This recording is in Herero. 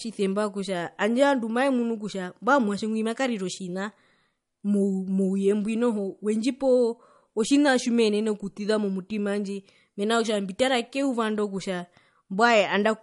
otjisemba kutja handje ovandu mavemunu kutja mbwae omwatje ngwi makaririra otjina mouyembwi noho wendjipoo tjina tjimenene okutiza momutima wandje mena kutja mbitara keyuva ndo kutja mbwae andaku